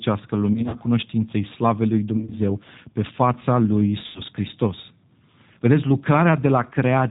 lumina cunoștinței slavei lui Dumnezeu pe fața lui Isus Hristos. Vedeți, lucrarea de la